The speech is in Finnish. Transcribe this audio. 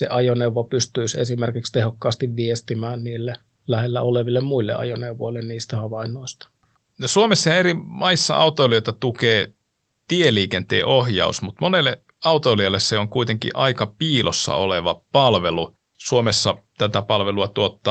ajoneuvo pystyisi esimerkiksi tehokkaasti viestimään niille lähellä oleville muille ajoneuvoille niistä havainnoista. No Suomessa ja eri maissa autoilijoita tukee tieliikenteen ohjaus, mutta monelle autoilijalle se on kuitenkin aika piilossa oleva palvelu. Suomessa tätä palvelua tuottaa